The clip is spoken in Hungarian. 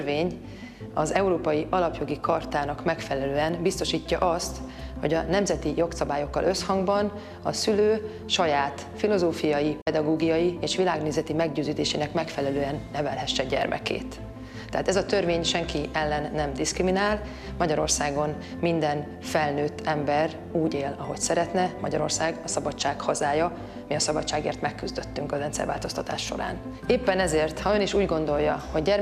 törvény az Európai Alapjogi Kartának megfelelően biztosítja azt, hogy a nemzeti jogszabályokkal összhangban a szülő saját filozófiai, pedagógiai és világnézeti meggyőződésének megfelelően nevelhesse gyermekét. Tehát ez a törvény senki ellen nem diszkriminál. Magyarországon minden felnőtt ember úgy él, ahogy szeretne. Magyarország a szabadság hazája, mi a szabadságért megküzdöttünk a rendszerváltoztatás során. Éppen ezért, ha ön is úgy gondolja, hogy